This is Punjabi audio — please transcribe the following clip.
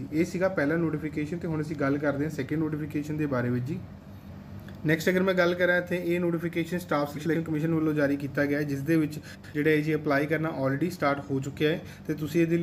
ਜੀ ਇਹ ਸੀਗਾ ਪਹਿਲਾ ਨੋਟੀਫਿਕੇਸ਼ਨ ਤੇ ਹੁਣ ਅਸੀਂ ਗੱਲ ਕਰਦੇ ਹਾਂ ਸੈਕੰਡ ਨੋਟੀਫਿਕੇਸ਼ਨ ਦੇ ਬਾਰੇ ਵਿੱਚ ਜੀ ਨੈਕਸਟ ਅਗਰ ਮੈਂ ਗੱਲ ਕਰਾਂ ਇੱਥੇ ਇਹ ਨੋਟੀਫਿਕੇਸ਼ਨ ਸਟਾਫ ਸਿਲੈਕਸ਼ਨ ਕਮਿਸ਼ਨ ਵੱਲੋਂ ਜਾਰੀ ਕੀਤਾ ਗਿਆ ਹੈ ਜਿਸ ਦੇ ਵਿੱਚ ਜਿਹੜਾ ਜੀ ਅਪਲਾਈ ਕਰਨਾ ਆਲਰੇਡੀ ਸਟਾਰਟ ਹੋ ਚੁੱਕਿਆ ਹੈ ਤੇ ਤੁਸੀਂ ਇਹਦੇ